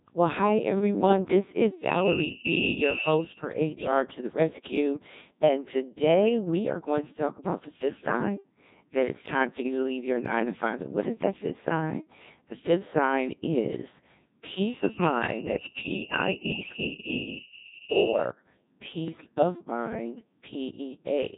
Well, hi everyone. This is Valerie B, your host for HR to the Rescue, and today we are going to talk about the fifth sign that it's time for you to leave your 9 to 5. What is that fifth sign? The fifth sign is peace of mind. That's P I E C E or peace of mind, P E A